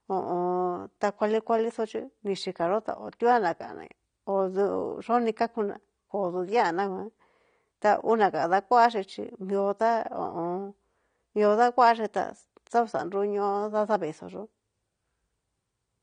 ho o on. ta kuali kuali xó chí, ni xhikayó ta otuaná kan'naña odú xó ni kakuná odú di'a ná nguan ta una gá dakuchí chí mió ta ho o on. mió dakuachí xa oxa nruño dadavii xó yó.